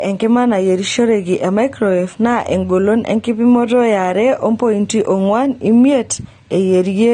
enkima nayierishoreki e maikrowef naa engolon enkipimoto e are ompointi ong'wan imiet eyierie